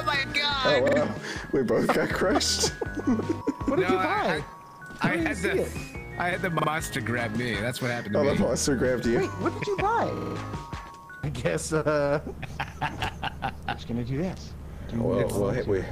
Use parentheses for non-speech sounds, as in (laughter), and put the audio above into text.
my god! Oh well, we both got crushed. (laughs) what did no, you buy? I, I, I had the I had the monster grab me. That's what happened to oh, me. Oh, the monster grabbed you. Wait, what did you buy? (laughs) I guess uh, I'm just gonna do this. Do oh, well, well hey,